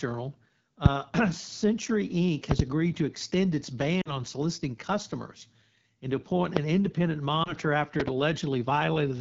Journal, uh, Century Inc. has agreed to extend its ban on soliciting customers and to appoint an independent monitor after it allegedly violated the